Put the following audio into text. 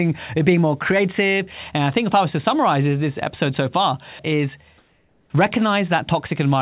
You're being more creative. And I think if I was to summarize, is this episode so far is recognize that toxic